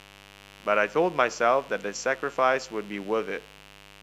but I told myself that the sacrifice would be worth it